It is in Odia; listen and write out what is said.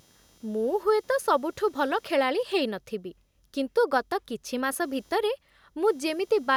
ମୁଁ ହୁଏତ ସବୁଠୁ ଭଲ ଖେଳାଳି ହେଇନଥିବି, କିନ୍ତୁ ଗତ କିଛି ମାସ ଭିତରେ ମୁଁ ଯେମିତି